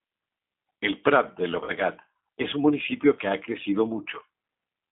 El Prat de Llobregat es un municipio que ha crecido mucho.